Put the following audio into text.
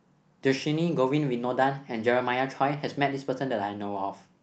Dhershini Govin Winodan and Jeremiah Choy has met this person that I know of